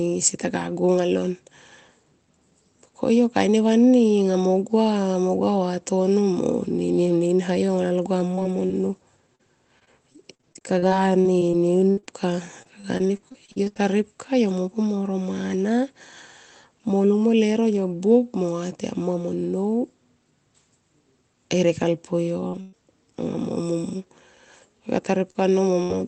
seta gua nga lon. Koyu kain neva ani nga mo gua vatono mo mone ihayo alalgua amma mo nnou kaga nepka. Yo ta ripka yo mo pumo ro mana mo lungmo lero yo buop mo va te amma mo nnou herek alpuyo. Yo ta ripka amma mo nnou